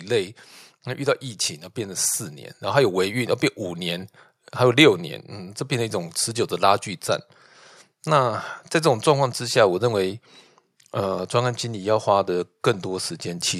累，那遇到疫情，那变成四年，然后还有违运要变五年，还有六年，嗯，这变成一种持久的拉锯战。那在这种状况之下，我认为，呃，专案经理要花的更多时间，其